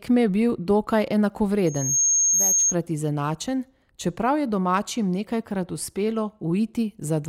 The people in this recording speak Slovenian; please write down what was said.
tekme je bil dokaj enakovreden, večkrat izenačen, čeprav je domačim nekajkrat uspelo uiti za